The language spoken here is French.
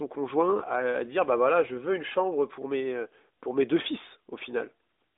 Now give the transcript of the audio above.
conjoint à, à dire, bah voilà, je veux une chambre pour mes, euh, pour mes deux fils au final.